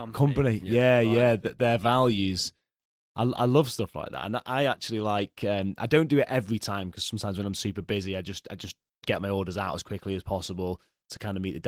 company. Company, yeah, yeah, yeah. their values. I, I love stuff like that, and I actually like. Um, I don't do it every time because sometimes when I'm super busy, I just I just get my orders out as quickly as possible to kind of meet the